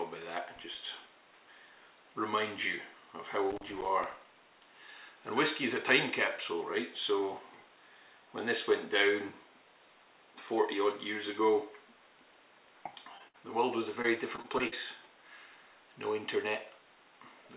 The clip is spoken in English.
of that. Just remind you of how old you are. And whiskey is a time capsule, right? So when this went down 40 odd years ago, the world was a very different place. No internet, the